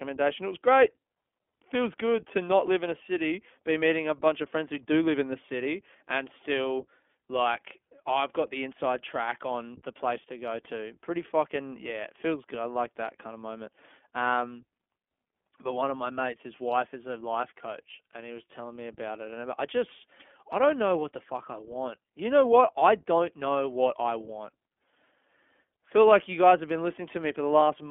recommendation. It was great. Feels good to not live in a city, be meeting a bunch of friends who do live in the city, and still like I've got the inside track on the place to go to. Pretty fucking yeah, it feels good. I like that kind of moment. Um, but one of my mates, his wife is a life coach, and he was telling me about it, and I just I don't know what the fuck I want. You know what? I don't know what I want. Feel like you guys have been listening to me for the last